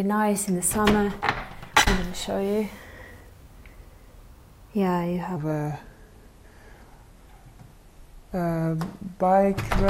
nice in the summer. I'm going to show you. Yeah, you have a, a bike